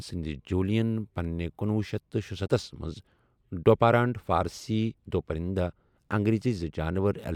سندِ جولین پننہِ کنُۄہُ شیتھ تہٕ شُستَہس مَنٛز ڈو پارانڈِ فارسی دو پرنده، انگریزی زٕجانور